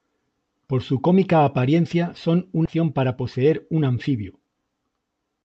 Por su cómica apariencia, son una atracción para poseer un anfibio.